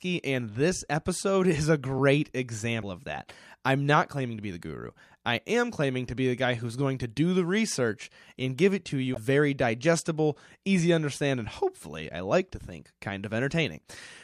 whiskey, and this episode is a great example of that. I'm not claiming to be the guru. I am claiming to be the guy who's going to do the research and give it to you very digestible, easy to understand, and hopefully, I like to think, kind of entertaining.